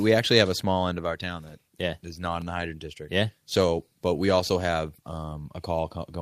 we actually have a small end of our town that yeah. Is not in the hydrant district. Yeah. So, but we also have um, a call co-